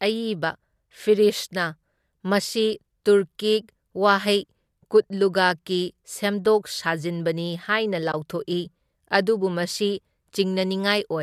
ꯑꯏꯕ ꯐꯤꯔꯤꯁꯠꯅ ꯃꯁꯤ ꯇꯨꯔꯀꯤꯛ ꯋꯥꯍꯩ ꯀꯨꯠꯂꯨꯒꯀꯤ ꯁꯦꯝꯗꯣꯛ ꯁꯥꯖꯤꯟꯕꯅꯤ ꯍꯥꯏꯅ ꯂꯥꯎꯊꯣꯛꯏ, ꯑꯗꯨꯕꯨ ꯃꯁꯤ ꯆꯤꯡꯅꯅꯤꯡꯉꯥꯏ ꯑꯣꯏ꯫